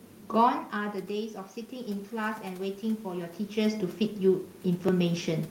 gone are the days of sitting in class and waiting for your teacher to feed you information